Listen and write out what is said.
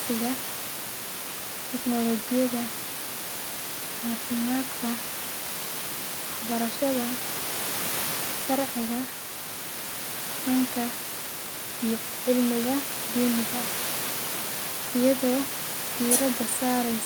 tiknoolajiyada, caafimaadka, waxbarashada, sharciga, fanka, iyo cilmiga diiniga ah, iyadoo diiradda saareysa